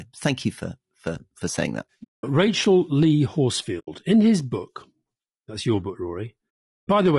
thank you for for for saying that. Rachel Lee Horsfield, in his book, that's your book, Rory. by the way,